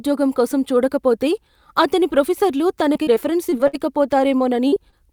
ఉద్యోగం కోసం చూడకపోతే, అతని ప్రొఫెసర్లు తనికి రిఫరెన్స్ ఇవ్వలేకపోతారేమోనని